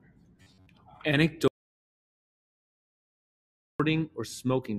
Anecdotal snorting or smoking